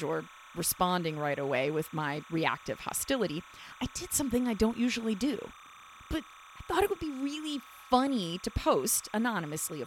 or responding right away with my reactive hostility, I did something I don't usually do. But I thought it would be really funny to post, anonymously,